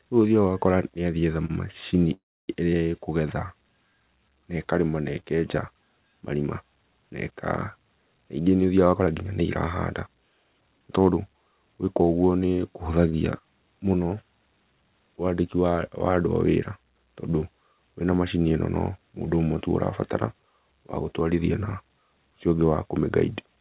rĩũ nĩ ũthĩaga ũgakora nĩ etha macini ĩrĩa ĩkũgetha na ĩ karĩma na ĩkeja marĩma na ĩka rĩngĩ nĩ ũthĩaga ũgakora nĩ ĩrahanda tondũ gwĩka ũguo nĩkũhũthagĩa mũno wandĩki wa andũ a wĩra wĩna na macini ĩno no mũndũ ũmwe tũ ũrabatara wagũtwarĩthia na ũcio ũngĩ wa kũmĩ guide.